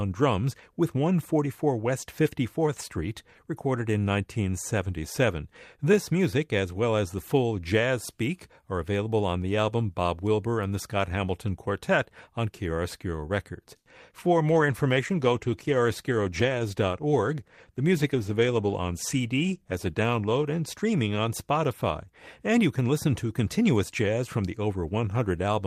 drums, with 144 West 54th Street, recorded in 1977. This music, as well as the full jazz speak, are available on the album Bob Wilber and the Scott Hamilton Quartet on Chiaroscuro Records. For more information, go to chiaroscurojazz.org. The music is available on CD, as a download, and streaming on Spotify. And you can listen to continuous jazz from the over 100 albums